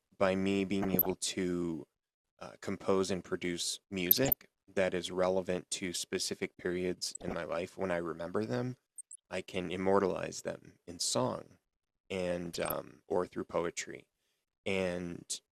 by me being able to uh, compose and produce music that is relevant to specific periods in my life. When I remember them, I can immortalize them in song and um, or through poetry, and